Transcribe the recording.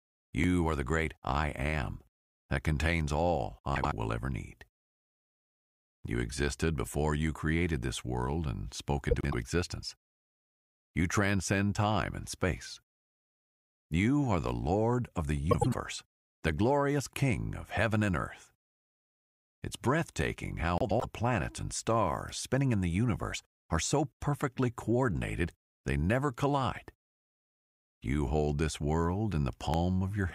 You are the great I am that contains all I will ever need. You existed before you created this world and spoke it into existence. You transcend time and space. You are the Lord of the universe, the glorious King of heaven and earth. It's breathtaking how all the planets and stars spinning in the universe are so perfectly coordinated they never collide. You hold this world in the palm of your